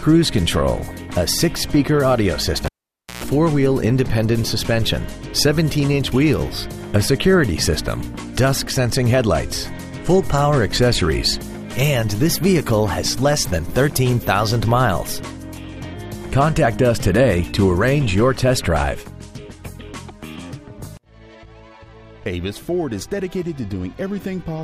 cruise control, a six-speaker audio system, four-wheel independent suspension, 17-inch wheels, a security system, dusk-sensing headlights, full power accessories, and this vehicle has less than 13,000 miles. Contact us today to arrange your test drive. Avis Ford is dedicated to doing everything